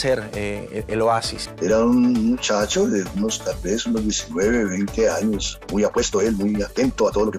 ser eh, el, Oasis. Era un muchacho de unos, tal vez, unos 19, 20 años. Muy apuesto él, muy atento a todo lo que